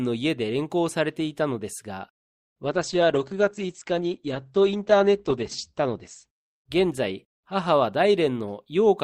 の家で連行されていたのですが、私は6月5日にやっとインターネットで知ったのです。現在、母は大連の洋歌